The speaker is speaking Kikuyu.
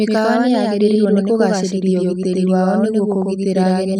Mĩkawa nĩyagĩrĩirwo nĩ kũgacĩrithia ũgitĩri wao nĩguo kũgitĩra ageni